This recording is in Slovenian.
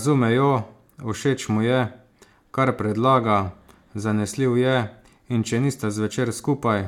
Razume jo, všeč mu je, kar predlaga, zanesljiv je, in če nista zvečer skupaj,